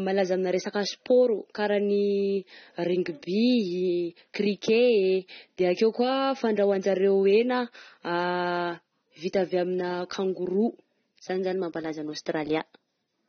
malaza amina resaka sport karaha ny rugby, cricket, de akeo koa fandrahoanjareo hena vita avy amina kangoroa, zany zany ny mampalaza any Aotralia.